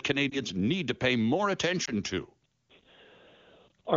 Canadians need to pay more attention to? Our